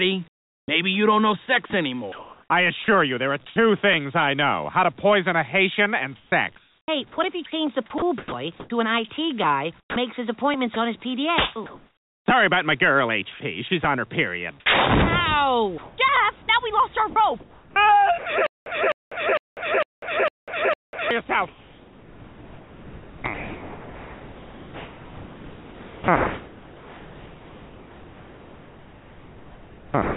Maybe you don't know sex anymore. I assure you, there are two things I know. How to poison a Haitian and sex. Hey, what if you change the pool boy to an IT guy who makes his appointments on his PDA? Ooh. Sorry about my girl, HP. She's on her period. Ow! Jeff, now we lost our rope. I'm of yourself. Huh. Huh.